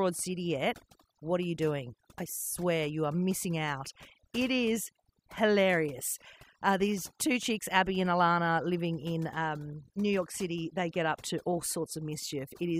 Broad City yet, what are you doing? I swear you are missing out. It is hilarious uh, these two chicks, Abbi and Ilana, living in um, New York City, they get up to all sorts of mischief. It is